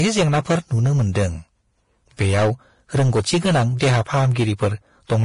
जेंनाफोर नुनो मोनदों। बेयाव रोंग'थिगोनां देहा-फाहामगिरिफोर दंना